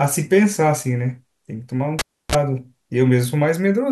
a se pensar, assim, né? Tem que tomar um cuidado. Eu mesmo sou mais medrosão